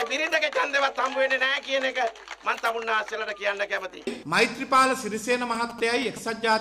බිරිඳගේ ඡන්දෙවත් හම්බ වෙන්නේ නැහැ කියන එක මම තමුන්නාස්සලට කියන්න කැමතියි. මෛත්‍රීපාල සිරිසේන මහත්තයයි එක්සත් ජාතික